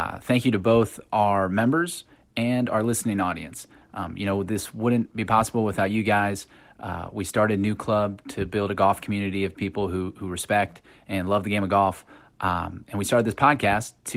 Uh, thank you to both our members and our listening audience. Um, you know, this wouldn't be possible without you guys. Uh, we started a new club to build a golf community of people who, who respect and love the game of golf. Um, and we started this podcast to